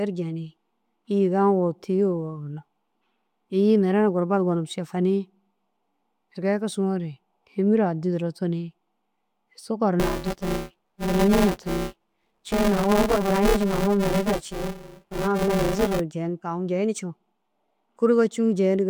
ru jeni Îyi yiga wo tîyo wo na ginna. Îyiĩ mere na kûrbal gonum šefeni ti kee tigisoore hêmire addi duro tunni sukar na addi duro tunii gîleni na tunii cii na aũ ini gor burayini mire ra cii ina ginna mêzir da jeni. Aũ jeni ciiŋa kûruge cûu jeniyigire